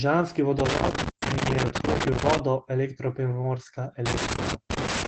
Rižanski vodovod jim je odklopil vodo, Elektro Primorska elektriko.